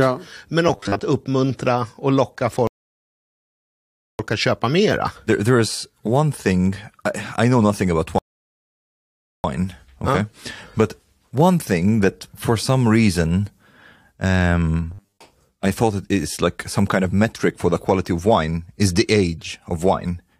ja. men också att uppmuntra och locka folk att köpa mera. There, there is one thing, I, I know nothing about wine, okay? Ja. But one thing that for some reason um, i thought it is like some kind of metric for the quality of wine is the age of wine.